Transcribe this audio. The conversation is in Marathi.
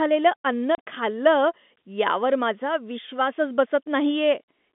झालेलं अन्न खाल्लं यावर माझा विश्वासच बसत नाहीये.